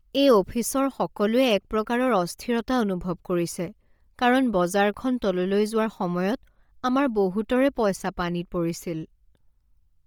এই অফিচৰ সকলোৱে এক প্ৰকাৰৰ অস্থিৰতা অনুভৱ কৰিছে কাৰণ বজাৰখন তললৈ যোৱাৰ সময়ত আমাৰ বহুতৰে পইচা পানীত পৰিছিল।